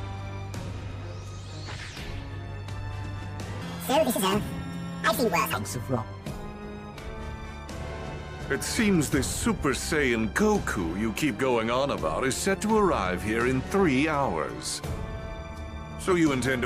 So this is Earth. I've seen worse hunks of rock. It seems this Super Saiyan Goku you keep going on about is set to arrive here in three hours. So you intend